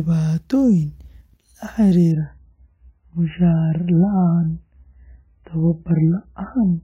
dhibaatooyin la xiriira mushahar la’aan, tababar la’aan